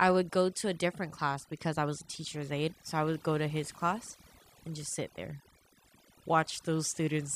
I would go to a different class because I was a teacher's aide. So I would go to his class and just sit there. Watch those students